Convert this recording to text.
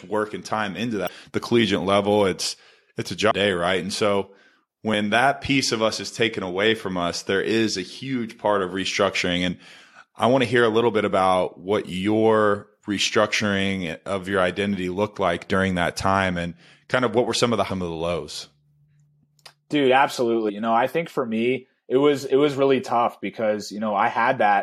work and time into that the collegiate level it's it's a job day right and so when that piece of us is taken away from us there is a huge part of restructuring and i want to hear a little bit about what your restructuring of your identity looked like during that time and kind of what were some of the some of the lows Dude, absolutely. You know, I think for me, it was it was really tough because you know I had that